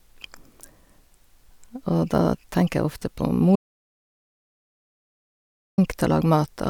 Og da tenker jeg ofte på mora flink til, å lage mat,